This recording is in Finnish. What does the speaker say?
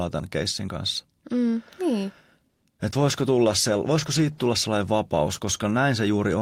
tämän keissin kanssa. Mm, niin. Että voisiko, tulla sel- voisiko siitä tulla sellainen vapaus, koska näin se juuri